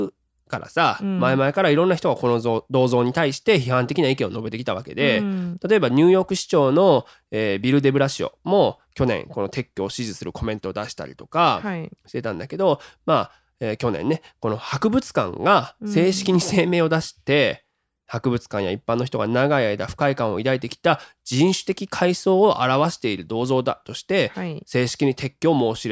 からさ、うん、前々からいろんな人がこの銅像に対して批判的な意見を述べてきたわけで、うん、例えばニューヨーク市長の、えー、ビル・デブラシオも去年この撤去を支持するコメントを出したりとかしてたんだけど、はい、まあ、えー、去年ねこの博物館が正式に声明を出して、博物館や一般の人が長い間不快感を抱いてきた人種的階層を表している銅像だとして正式に撤去を申し入